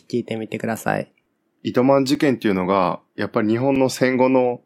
聞いてみてください。糸満事件っていうのが、やっぱり日本の戦後の